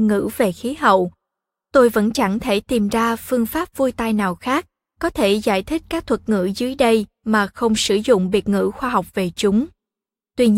ngữ về khí hậu, tôi vẫn chẳng thể tìm ra phương pháp vui tai nào khác có thể giải thích các thuật ngữ dưới đây mà không sử dụng biệt ngữ khoa học về chúng. Tuy